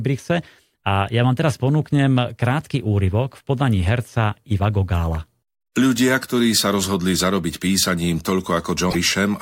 a ja vám teraz ponúknem krátky úryvok v podaní herca Iva Gogála. Ľudia, ktorí sa rozhodli zarobiť písaním toľko ako John Grisham